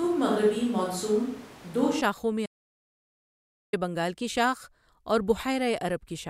مغربی مانسون دو شاخوں میں بنگال کی شاخ اور بحیرہ عرب کی شاخ ۔